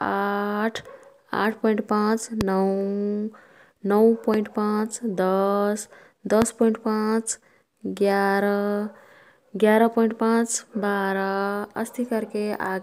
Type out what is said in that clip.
आठ, आठ दसमलब पाँच, नौं, नौं दसमलब पाँच, दस, दस दसमलब पाँच, गेरा, गेरा दसमलब पाँच, बारा अस्तिही कर्के